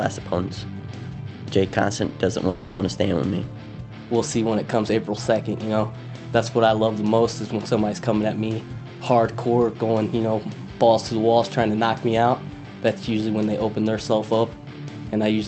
last opponents. Jake Constant doesn't want to stand with me. We'll see when it comes April 2nd, you know. That's what I love the most is when somebody's coming at me hardcore, going, you know, balls to the walls, trying to knock me out. That's usually when they open themselves up and I usually